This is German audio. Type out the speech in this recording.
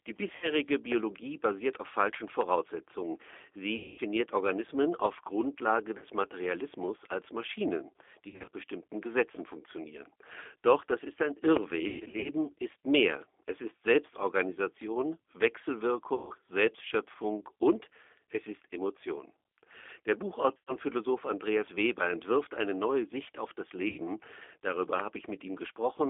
Die bisherige Biologie basiert auf falschen Voraussetzungen. Sie definiert Organismen auf Grundlage des Materialismus als Maschinen, die nach bestimmten Gesetzen funktionieren. Doch das ist ein Irrweg. Leben ist mehr. Es ist Selbstorganisation, Wechselwirkung, Selbstschöpfung und es ist Emotion. Der Buchautor und Philosoph Andreas Weber entwirft eine neue Sicht auf das Leben. Darüber habe ich mit ihm gesprochen.